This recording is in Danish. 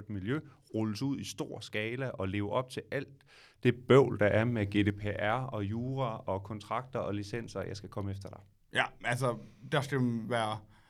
miljø, rulles ud i stor skala og leve op til alt det bøvl, der er med GDPR og jura og kontrakter og licenser, jeg skal komme efter dig? Ja, altså, der skal man være